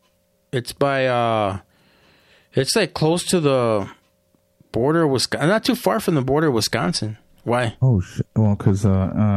It's by. uh It's like close to the border of Wisconsin. Not too far from the border of Wisconsin. Why? Oh shit! Well, because uh, I'm